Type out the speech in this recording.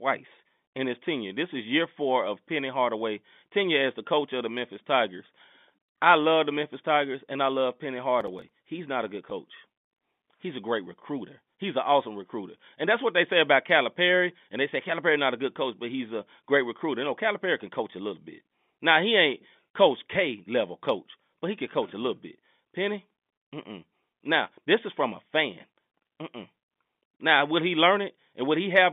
twice in his tenure. This is year four of Penny Hardaway tenure as the coach of the Memphis Tigers. I love the Memphis Tigers and I love Penny Hardaway. He's not a good coach. He's a great recruiter. He's an awesome recruiter. And that's what they say about Calipari. And they say Calipari not a good coach, but he's a great recruiter. no, know, Calipari can coach a little bit. Now, he ain't Coach K level coach, but he can coach a little bit. Penny? Mm-mm. Now, this is from a fan. Mm-mm. Now, will he learn it? And will he have